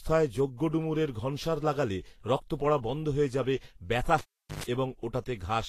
অবস্থায় যজ্ঞডুমুরের ঘনসার লাগালে রক্ত পড়া বন্ধ হয়ে যাবে, ব্যথা এবং ওটাতে ঘা